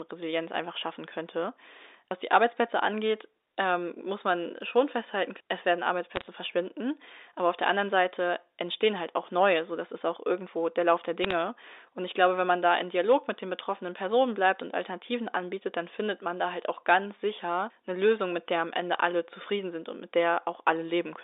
Krisenresilienz einfach schaffen könnte. Was die Arbeitsplätze angeht, ähm, muss man schon festhalten, es werden Arbeitsplätze verschwinden, aber auf der anderen Seite entstehen halt auch neue, so das ist auch irgendwo der Lauf der Dinge. Und ich glaube, wenn man da in Dialog mit den betroffenen Personen bleibt und Alternativen anbietet, dann findet man da halt auch ganz sicher eine Lösung, mit der am Ende alle zufrieden sind und mit der auch alle leben